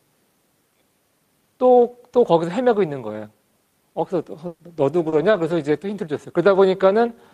또 또 거기서 헤매고 있는 거예요. 어, 그래서 너도 그러냐? 그래서 이제 또 힌트를 줬어요. 그러다 보니까는